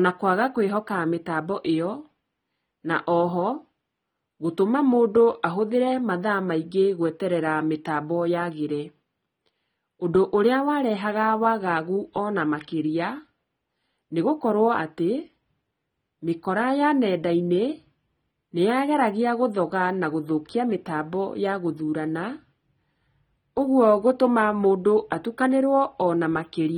ona kwaga kwĩhoka mĩtambo ĩyo, na oho gũtũma mũndũ ahũthĩre mathaa maingĩ gweterera mĩtambo yagĩre. Ũndũ ũrĩa warehaga wagagu ona makĩria, nĩ gũkorwo atĩ mĩkora ya nenda-inĩ nĩyageragia gũthoga na gũthũkia mĩtambo ya gũthurana, ũgwo gũtũma mũndũ atukanĩrwo ona makĩria